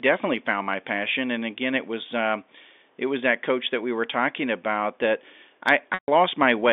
definitely found my passion and again it was um, it was that coach that we were talking about that i, I lost my